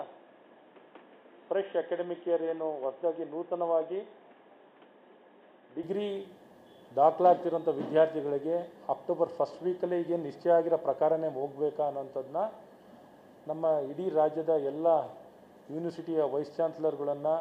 fresh academic year ಏನು ಹೊಸದಾಗಿ ನೂತನವಾಗಿ ಡಿಗ್ರಿ ದಾಖಲಾಗ್ತಿರೋಂಥ ವಿದ್ಯಾರ್ಥಿಗಳಿಗೆ ಅಕ್ಟೋಬರ್ ಫಸ್ಟ್ ವೀಕಲ್ಲೇ ಈಗೇನು ನಿಶ್ಚಯ ಆಗಿರೋ ಪ್ರಕಾರನೇ ಹೋಗ್ಬೇಕಾ ಅನ್ನೋಂಥದ್ದನ್ನ ನಮ್ಮ ಇಡೀ ರಾಜ್ಯದ ಎಲ್ಲ ಯೂನಿವರ್ಸಿಟಿಯ ವೈಸ್ ಚಾನ್ಸಲರ್ಗಳನ್ನು